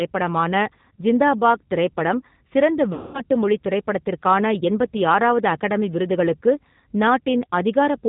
திரைப்படமான ஜிண்தா பாக் திரைப்படம் சிறந்த வெளிநாட்டு மொழித் திரைப்படத்திற்கான எண்பத்தி ஆறாவது அகாடமி விருதுகளுக்கு நாட்டின் அதிகாரப்பூர்வ